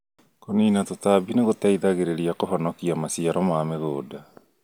Kũnina tũtambi nĩgũteithagia kũhonokia maciaro ma mĩgũnda